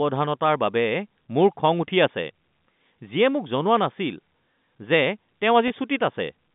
অসাৱধানতাৰ বাবে মোৰ খং উঠি আছে যিয়ে মোক জনোৱা নাছিল যে তেওঁ আজি ছুটীত আছে।